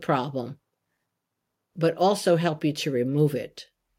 problem, but also help you to remove it.